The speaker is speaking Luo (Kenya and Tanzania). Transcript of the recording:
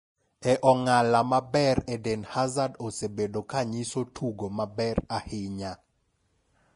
E ong'ala maber Eden Hazard osebedo kanyiso tugo maber ahinya.